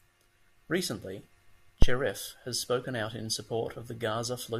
Recently, Cherif has spoken out in support of the Gaza